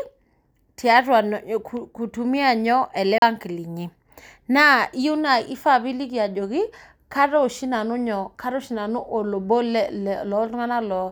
tiatua nyo kutumia ele bank linyi ifaapiliki ajoki kataa oshi nanu nyo olobo le loltunganak